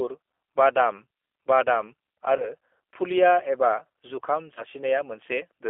गुर, बादाम (बादाम) आरो फुलिया एबा जुखाम जासिनाया मोनसे